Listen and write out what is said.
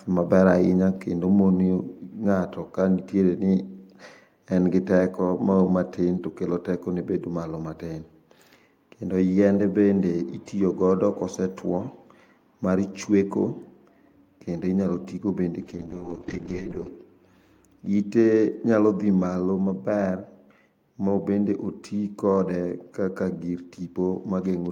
maber ahinya kendo moni ng'ato kanitiere ni engi teko moro matin to kelo teko bedo malo matin. Kendo yiende bende itio kode kose two mar chweko kendo inyalo tigodo bende kendo e gedo. Ite nyalo dhi malo maber mobede otii kode kaka gir tipo mageng'o